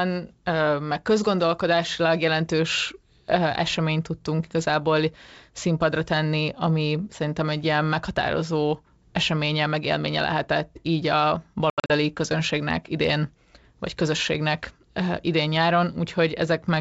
meg közgondolkodásilag jelentős eseményt tudtunk igazából színpadra tenni, ami szerintem egy ilyen meghatározó eseménye, megélménye lehetett így a baloldali közönségnek idén, vagy közösségnek idén nyáron, úgyhogy ezek meg